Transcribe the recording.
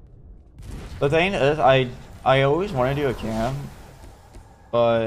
The thing is, I I always want to do a cam, but